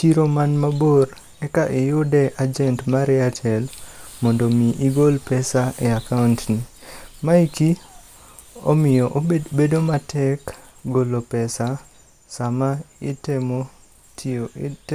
chiro man mabor eka iyude ajent mar Airtel mondo mi igol pesa e akaont ni. Maeki omiyo obed, bedo matek golo pesa sama itemo tiyo, itemo